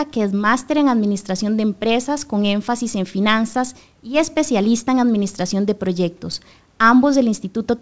que es máster en Administración de Empresas con énfasis en finanzas y especialista en Administración de Proyectos, ambos del Instituto